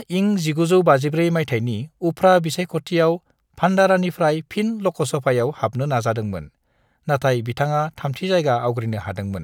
इं 1954 माइथायनि उफ्रा बिसायख'थियाव भान्डारानिफ्राय फिन लकसभायाव हाबनो नाजादोंमोन, नाथाय बिथाङा थामथि जायगा आवग्रिनो हादोंमोन।